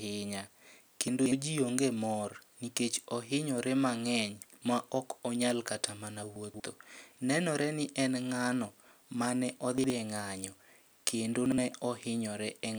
ahinya, kendo ji onge mor nikech ohinyore mang'eny ma ok onyal kata mana wuotho. Nenore ni en ng'ano mane odhi e ng'anyo, kendo ne ohinyore e